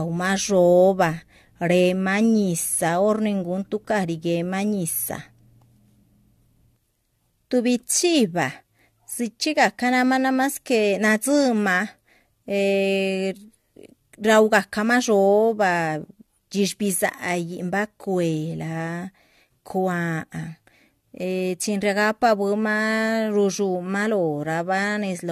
Chiva. Tuhbi chiva zi’chi gaca na’xma nado’ma rahwgacama llooba’ dxihlli biza’h bacwehla cwa’n chin riahgahpa bwiinma rullu’h ma loh